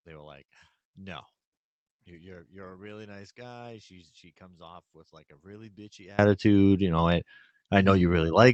they were like, "No, you're you're a really nice guy. She's she comes off with like a really bitchy attitude. You know, I I know you really like